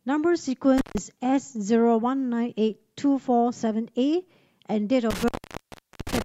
number sequence is S zero one nine eight two four seven A and date of